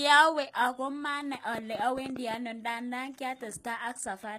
Kiaweng ogo manak ale awendi ano ndadan kiates ta ak safarit.,"